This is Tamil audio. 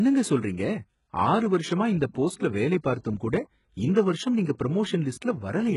என்னங்க சொல்றீங்க ஆறு வருஷமா இந்த போஸ்ட்ல வேலை பார்த்தும் கூட இந்த வருஷம் நீங்க ப்ரமோஷன் லிஸ்ட்ல வரலயா